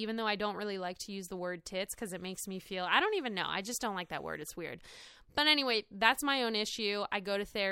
even though I don't really like to use the word tits because it makes me feel, I don't even know. I just don't like that word. It's weird. But anyway, that's my own issue. I go to